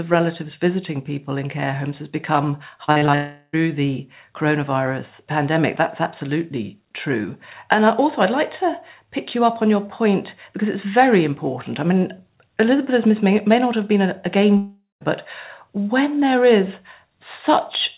of relatives visiting people in care homes has become highlighted through the coronavirus pandemic. That's absolutely true. And uh, also, I'd like to pick you up on your point because it's very important. I mean, Elizabeth is Missing may, may not have been a, a game but when there is such